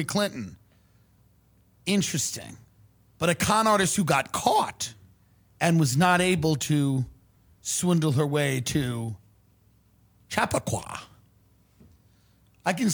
Clinton. Interesting but a con artist who got caught and was not able to swindle her way to Chappaqua. I can